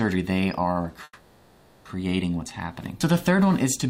surgery. They are creating what's happening. So the third one is to